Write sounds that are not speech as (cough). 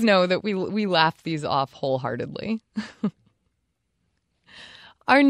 know that we we laugh these off wholeheartedly. (laughs) Our